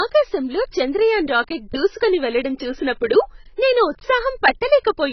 ఆకాశంలో చంద్రయాన్ రాకెట్ దూసుకుని వెళ్ళటం చూసినప్పుడు నేను ఉత్సాహం పట్టలేకపోయాను.